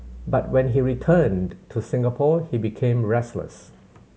but when he returned to Singapore he became restless